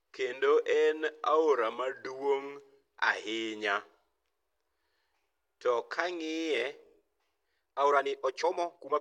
Kendo en aora maduong' ahinya. To kang'iye, aorani ochomo kumakoro